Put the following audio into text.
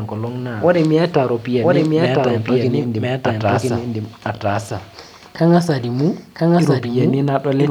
enkolong na ore miata ropiyani meeta entoki nindim ataasa